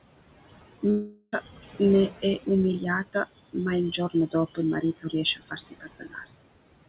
Marcia ne è umiliata ma il giorno dopo il marito riesce a farsi perdonare.